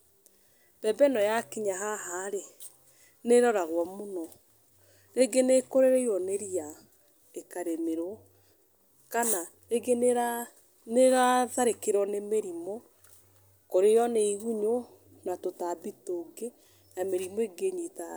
Mbembe ĩno yakinya haha-rĩ, nĩĩroragwo mũno, rĩngĩ nĩĩkũrĩrĩirwo nĩ ria ĩkarĩmĩrwo, kana rĩngĩ nĩĩratharĩkĩrwo nĩ mĩrimũ, kũrĩo nĩ igunyũ na tũtambi tũngĩ na mĩrimũ ĩngĩ ĩnyitaga